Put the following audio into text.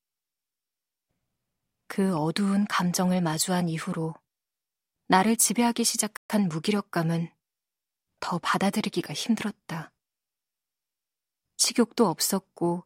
그 어두운 감정을 마주한 이후로 나를 지배하기 시작한 무기력감은 더 받아들이기가 힘들었다. 식욕도 없었고